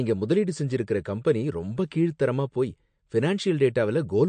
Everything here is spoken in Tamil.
நீங்க முதலீடு செஞ்சிருக்கிற கம்பெனி ரொம்ப கீழ்த்தரமா போயி ஃபினான்ஷியல் டேட்டாவுல